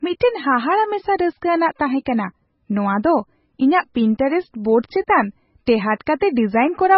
ᱢᱤᱫᱴᱟᱝ ᱦᱟᱦᱟᱲᱟ ᱢᱮᱥᱟ ᱨᱟᱹᱥᱠᱟᱹᱼ ᱟᱱᱟᱜ ᱛᱟᱦᱮᱸ ᱠᱟᱱᱟ ᱼ ᱱᱚᱶᱟ ᱫᱚ ᱤᱧᱟᱹᱜ ᱯᱤᱱᱴᱟᱨᱮᱥᱴ ᱵᱳᱨᱰ ᱪᱮᱛᱟᱱ ᱴᱮᱦᱟᱴ ᱠᱟᱛᱮ ᱰᱤᱡᱟᱭᱤᱱ ᱠᱚᱨᱟᱣ